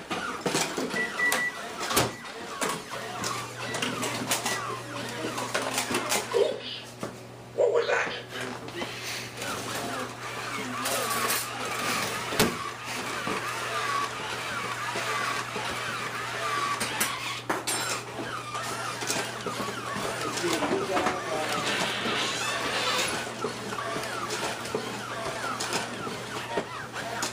go.